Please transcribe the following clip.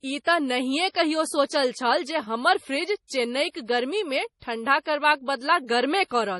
ई तँ नहिएँ कहियो सोचल छल जे हमर फ्रिज चेन्नईक गर्मीमे ठंडा करबाक बदला गरमे करत ।